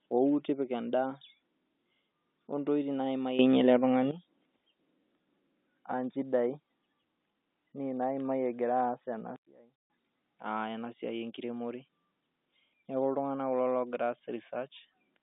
wou tipika endaa ontokitin naiimaye ninye ale tungani aa nchidai ninye naimaiye egira aas ana siaai enkiremore, naaku ltungana kulo loogira aas research